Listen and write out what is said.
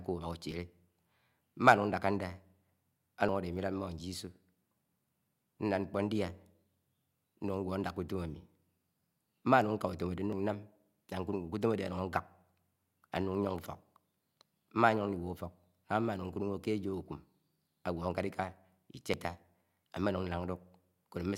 ké úbók úchélé Mɱánúṉ ndákádá, anúṉ áde áɱi ilád mɱóṉ ṉjie íso̱, ṉlád nkpo ndia nun ngwo ndáká utóm ámi, mmá núṇ ṉká útom̃ ádé ṉnún náɱ lá ṉkúd ɱɱo, ké útom áde ánún, ákák, ánúṉ ñyọn úfọk mɱáyọn ṇligwọ úfo̱k, mɱánún, ñkúd ɱwo ké éjo akúm, ágwo ṇkáliká itiáitá áme nún ṉlák ṉdúk ṉsádéhé mɱése